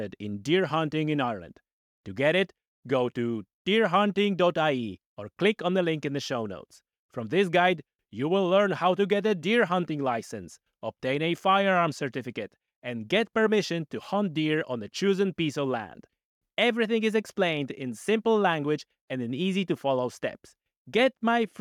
in deer hunting in Ireland. To get it, go to deerhunting.ie or click on the link in the show notes. From this guide, you will learn how to get a deer hunting license, obtain a firearm certificate, and get permission to hunt deer on a chosen piece of land. Everything is explained in simple language and in easy to follow steps. Get my